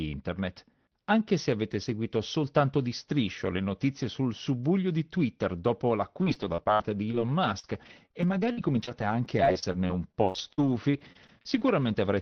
Internet. Anche se avete seguito soltanto di striscio le notizie sul subuglio di Twitter dopo l'acquisto da parte di Elon Musk e magari cominciate anche a esserne un po' stufi, Sicuramente avrete